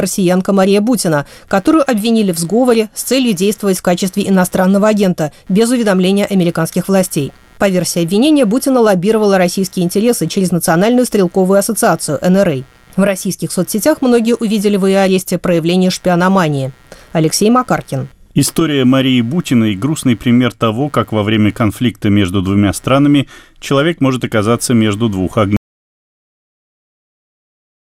россиянка Мария Бутина, которую обвинили в сговоре с целью действовать в качестве иностранного агента без уведомления американских властей. По версии обвинения, Бутина лоббировала российские интересы через Национальную стрелковую ассоциацию НРА. В российских соцсетях многие увидели в ее аресте проявление шпиономании. Алексей Макаркин. История Марии Бутиной – грустный пример того, как во время конфликта между двумя странами человек может оказаться между двух огней.